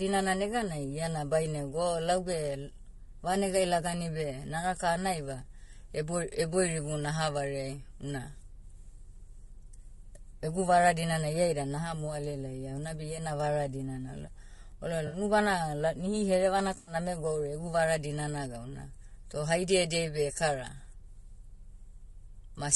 dinana neganai iana baine go o laube, vanegai lagani beh naraka hanaiva, eboiri- eboirigu naha vareai una, egu vara dinana ia ida naha moale laia unabe iena vara dinana la- olalom unubana la- nihi herevana name gwauraia egu vara dinana gauna. Toh haidia ediai beh ekara, ma